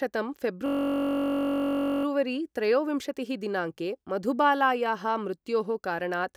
February त्रयोविंशतिः दिनाङ्के मधुबालायाः मृत्योः कारणात्